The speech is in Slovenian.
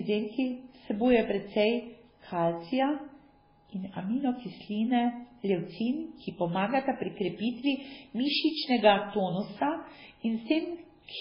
izdelki vsebujejo precej kalcija in aminokisline levcin, ki pomagata pri krepitvi mišičnega tonusa in s tem k